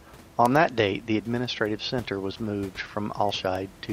On that date, the administrative centre was moved from Alscheid to